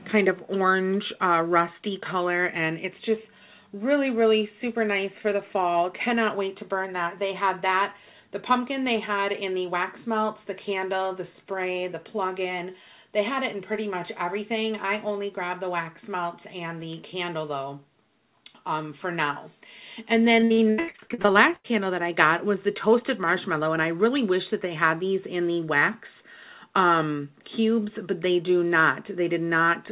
kind of orange, uh, rusty color, and it's just Really, really super nice for the fall. Cannot wait to burn that. They had that, the pumpkin they had in the wax melts, the candle, the spray, the plug-in. They had it in pretty much everything. I only grabbed the wax melts and the candle though um, for now. And then the next, the last candle that I got was the toasted marshmallow. And I really wish that they had these in the wax um, cubes, but they do not. They did not